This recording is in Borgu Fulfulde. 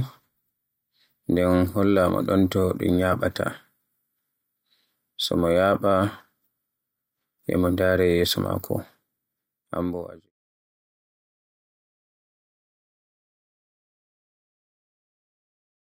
nden holla mo don to ɗun yahaata, so mi yaaɓa e mo ndara yeso maako. Am bo a jogi kekeyel angel ta gaɗa-gaɗa a holla mo non no